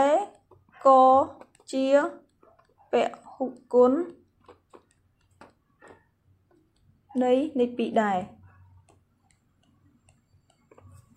កជាពហុគុណនៃនៃ2ដែរ